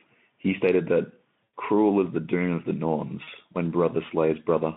He stated that cruel is the doom of the Norns when brother slays brother.